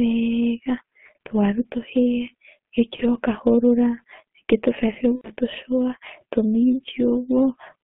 wega tũwaru tũhĩe gekĩrwo kahũrũra nĩngĩ tũbebe ũguo tũcũa, tũminji ũguo